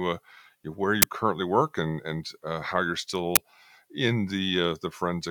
uh, where you currently work and and uh, how you're still in the uh, the forensic